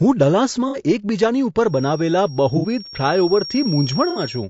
હું ડલ્લાસમાં એકબીજાની ઉપર બનાવેલા બહુવિધ ફ્લાયઓવરથી મૂંઝવણમાં છું.